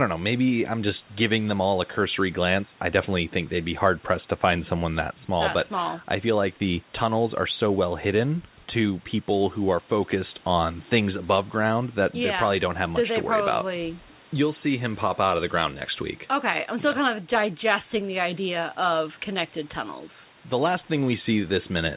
don't know, maybe I'm just giving them all a cursory glance. I definitely think they'd be hard pressed to find someone that small, that but small. I feel like the tunnels are so well hidden to people who are focused on things above ground that yeah. they probably don't have much to worry probably, about you'll see him pop out of the ground next week. Okay. I'm still yeah. kind of digesting the idea of connected tunnels. The last thing we see this minute